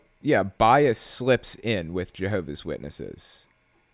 yeah, bias slips in with Jehovah's Witnesses.